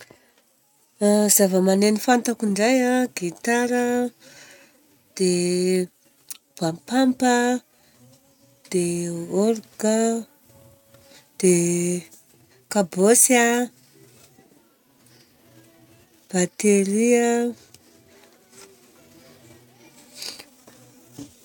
Zava-maneno fantatro indray an: gitara a, dia bapampa a, dia orga, dia kabôsy a, bateria a.